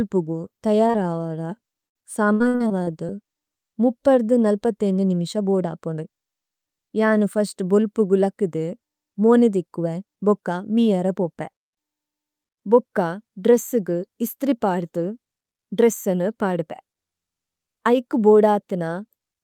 ബോല്പുഗു ഥയരവദ സമന്യനദു മുപ്പര്ധു നല്പതേഇനു നിമിശ ബോദപോനു। ജനു ഫസ്തു ബോല്പുഗു ലകുദു മോനേദികുവേ ബോക്ക മിയര പോപ്പേ। ഭോക്ക ദ്രേസുഗു ഇസ്ത്രി പദുദു ദ്രേസേനു പദുബേ। ഐകു ബോദതിന